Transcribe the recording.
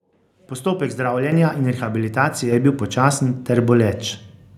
Postopek zdravljenja in rehabilitacije je bil počasen ter boleč.